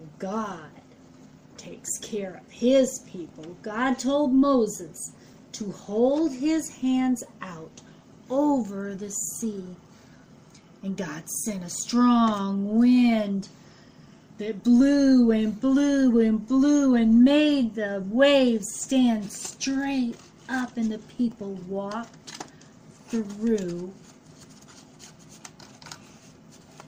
God takes care of his people. God told Moses to hold his hands out over the sea. And God sent a strong wind that blew and blew and blew and made the waves stand straight up and the people walked through